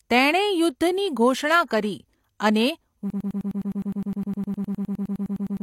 તેણે યુદ્ધની ઘોષણા કરી અને